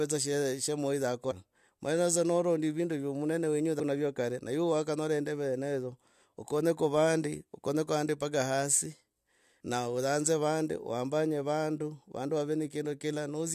dza sha sha moi akoronga omanye sasa norondi vindu hivyo munene wenyu navyo kare miwa kanyora yindeve yenezo okonyeko vandi okonyenyeko andi mpaka hasi nawe oranze vandi okonyenyeko handi mpaka hasi nawe oranze vandi. wambanye vandu. vandu wave ne kindu kilala nodzia